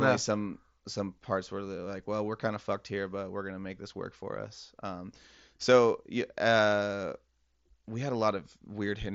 some some parts where they're like, well, we're kind of fucked here, but we're gonna make this work for us. Um, so uh, we had a lot of weird